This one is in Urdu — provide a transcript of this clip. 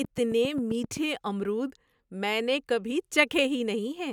اتنے میٹھے امرود میں نے کبھی چکھے ہی نہیں ہیں۔